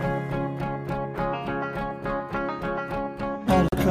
the